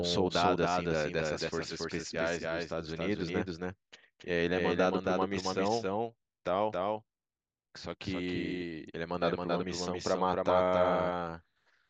um soldado, assim, da- dessas forças especiais dos Estados Unidos, né? E aí ele é mandado para uma missão, tal, só que ele é mandado para uma missão para matar,